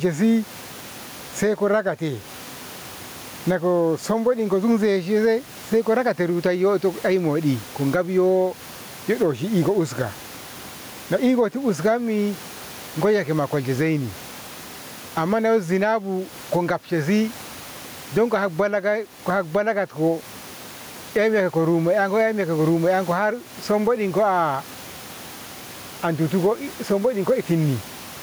isosi saiko rakate nako sombodinko zunzeshe ze saiko rakate rutayyoto ai moɗi go gafayo yo doshi iko uska, na ikoti uskammi koiya ma a kolshe zaini amma naso zinabu gafsasi don ko hak bala katko ehmiya ko gagarum yanko ko gagarum 'yanko har sambodiko a a ditu sambodinko a'etinni